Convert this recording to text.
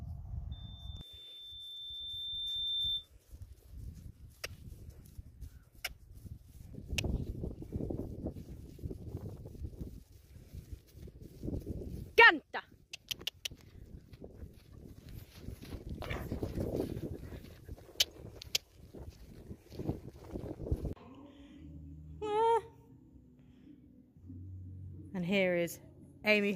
And here is Amy